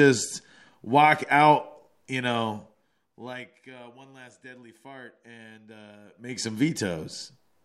just walk out, you know, like uh, one last deadly fart and uh, make some vetoes.